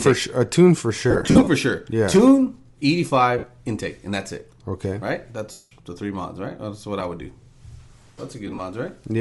for sh- a tune for sure. Tune for sure. Yeah. Tune eighty five intake and that's it. Okay. Right? That's the three mods, right? That's what I would do. That's a good mods, right? Yeah.